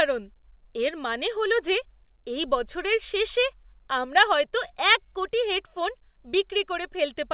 এর মানে হল যে এই বছরের শেষে আমরা হয়তো এক কোটি হেডফোন বিক্রি করে ফেলতে